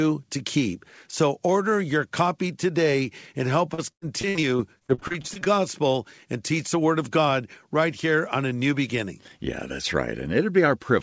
to keep. So order your copy today and help us continue to preach the gospel and teach the word of God right here on A New Beginning. Yeah, that's right. And it'd be our